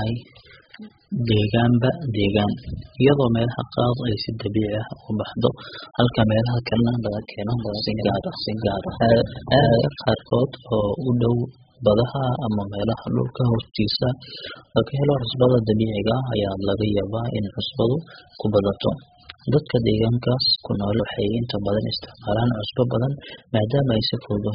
tahay deegaanba deegaan, iyadoo meelaha qaar ay si dabiici ah uga buuxdo halka meelaha kalena laga keeno si gaar ah. Aagagga qaarkood oo u dhow badaha ama meelaha dhulka hoostiisa laga helo cusbada dabiiciga ah ayaa laga yaabaa in cusbadu ku badato. Dadka deegaankaas ku nool waxay inta badan isticmaalaan cusbo badan maadaama ay si fudud u